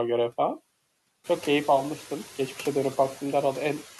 göre falan. Çok keyif almıştım. Geçmişe dönüp baktığımda herhalde en